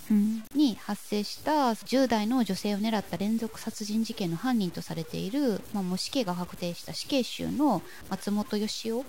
に発生した10代の女性を狙った連続殺人事件の犯人とされている、まあ、もう死刑が確定した死刑囚の松本義夫っ